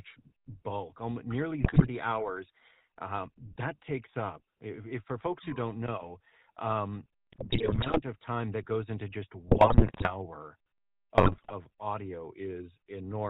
bulk, almost, nearly thirty hours. Um, that takes up. If, if, for folks who don't know, um, the amount of time that goes into just one hour of of audio is enormous.